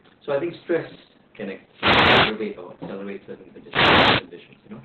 so think stress can can aggravate or accelerate certain conditions certain conditions you know